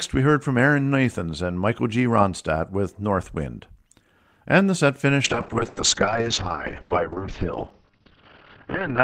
we heard from Aaron Nathans and Michael G. Ronstadt with "North Wind," And the set finished up with The Sky is High by Ruth Hill. And that